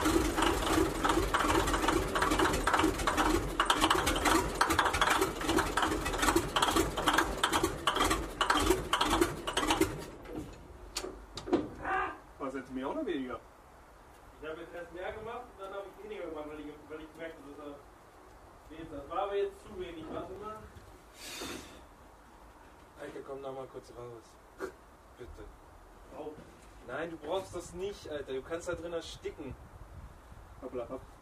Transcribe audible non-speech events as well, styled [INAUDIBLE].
Heike, komm noch mal kurz raus. [LAUGHS] Bitte. Oh. Nein, du brauchst das nicht, Alter. Du kannst da drin ersticken. Hoppla,